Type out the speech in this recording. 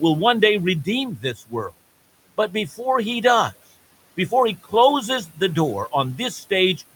will one day redeem this world. But before he does, before he closes the door on this stage